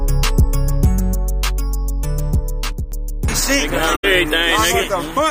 Shit. We got everything, nigga. What the fuck